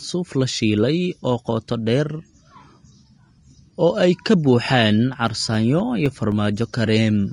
suuf la shiilay oo qoto dheer oo ay ka buuxaan carsaanyo iyo farmaajo kareem.